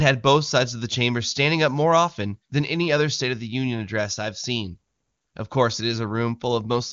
had both sides of the chamber standing up more often than any other State of the Union address I've seen. Of course, it is a room full of mostly